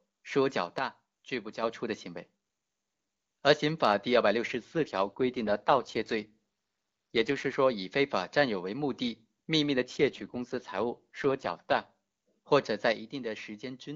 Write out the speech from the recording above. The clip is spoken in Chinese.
数额较大拒不交出的行为，而刑法第二百六十四条规定的盗窃罪，也就是说，以非法占有为目的，秘密的窃取公司财物，数额较大，或者在一定的时间之